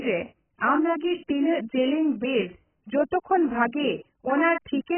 ᱨᱮ ᱟᱢ ᱞᱟᱹᱜᱤᱫ ᱛᱤᱱᱟᱹᱜ ᱡᱮᱞᱮᱧ ᱵᱮᱞᱴ ᱡᱚᱛᱚᱠᱷᱚᱱ ᱵᱷᱟᱜᱮ ᱚᱱᱟ ᱴᱷᱤᱠᱟᱹ